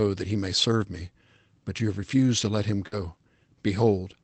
go that he may serve me, but you have refused to let him go. Behold,